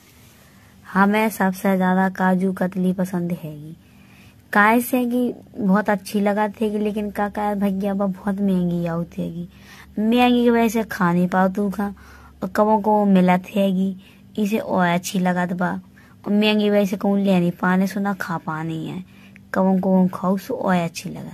हमें सबसे ज्यादा काजू कतली पसंद हैंगी। कैसे कि बहुत अच्छी लागत हैंगी। लेकिन का करें भैया बा बहुत महँगी आऊथ हैंगी। महँगी की वजह से खा नहीं पावत उका। और कबहौ कबहौ मिलत हैंगी इसे और अच्छी लागत बा। और महँगी की वजह से लइ नइ पाने और सो ना खा पाने हैं। कबहौ कबहौ खाओ तो और अच्छी लागत।